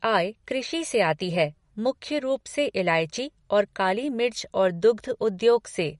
आय कृषि से आती है, मुख्य रूप से इलायची और काली मिर्च और दुग्ध उद्योग से।